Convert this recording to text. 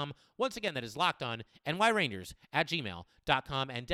Once again, that is locked on rangers at gmail.com. And